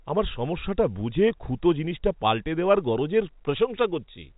আমার সমস্যাটা বুঝে খুঁতো জিনিসটা পাল্টে দেওয়ার গরজের প্রশংসা করছি!